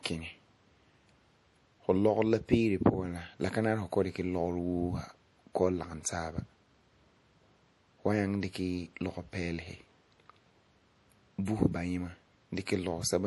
kiŋɛ. Hu lɔgerɔ la peere la puan la ka nari ti hu kɔ'ɔm lɔgerɔ woo ha kɔ'ɔm lagum taaba. Hu wan dikɛ lagepɛɛlesi buse bayima, dikɛ lɔgesɛba